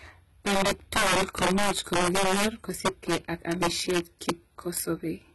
Bandek tugul komuch komokinyor kosiibge ak amisietab kipkosobei.